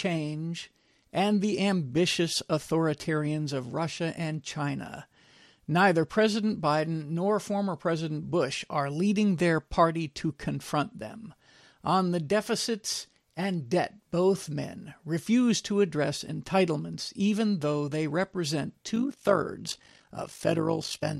change, and the ambitious authoritarians of Russia and China. Neither President Biden nor former President Bush are leading their party to confront them. On the deficits and debt, both men refuse to address entitlements, even though they represent two thirds of federal spending.